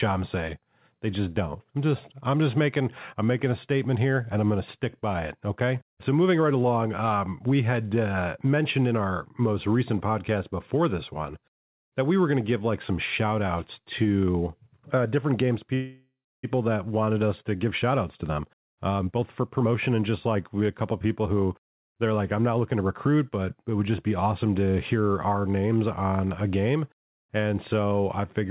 Shamsay. They just don't. I'm just I'm just making I'm making a statement here, and I'm going to stick by it. Okay. So moving right along, um, we had uh, mentioned in our most recent podcast before this one that we were going to give like some shout outs to uh, different games, people that wanted us to give shout outs to them, um, both for promotion and just like we had a couple people who they're like, I'm not looking to recruit, but it would just be awesome to hear our names on a game. And so I figured